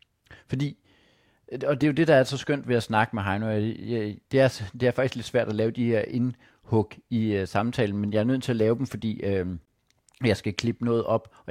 Fordi, og det er jo det, der er så skønt ved at snakke med Heino, det er, det er faktisk lidt svært at lave de her indhug i uh, samtalen, men jeg er nødt til at lave dem, fordi uh, jeg skal klippe noget op, og